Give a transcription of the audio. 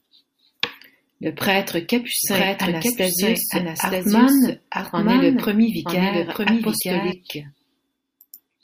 Le prêtre capucin Anastasius Hartmann en est le premier vicaire apostolique.